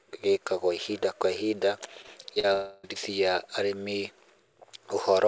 gĩkagwo ihinda kwa ihinda, gĩa gũbundithia arĩmi, ũhoro